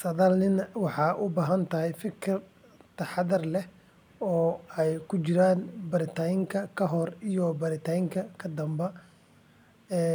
saadaalinta waxay u baahan tahay fikir taxaddar leh, oo ay ku jiraan baaritaanka ka hor iyo baaritaanka ka dambeeya